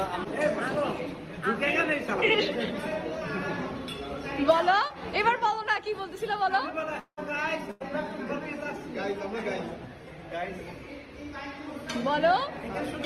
বলো এবার বলো না কি বলতেছিল বলো বলো শুধু